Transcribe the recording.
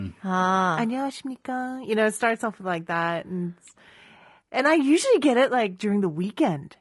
Ah, 안녕하십니까? You know, it starts off like that, and and I usually get it like during the weekend.